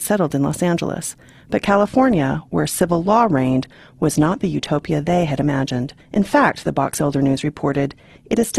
settled in Los Angeles. But California, where civil law reigned, was not the utopia they had imagined. In fact, the Box Elder News reported, it is to